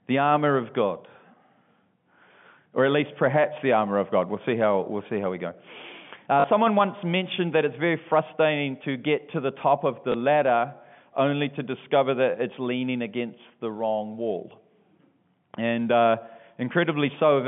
the armor of God, or at least perhaps the armor of God. We'll see how, we'll see how we go. Uh, someone once mentioned that it's very frustrating to get to the top of the ladder only to discover that it's leaning against the wrong wall. And uh, incredibly so, if